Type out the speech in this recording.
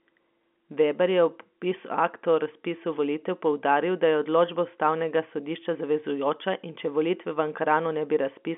Veber je ob podpisu akta o razpisu volitev poudaril, da je odločba ustavnega sodišča zavezujoča in če volitev v Ankaranu ne bi razpisal,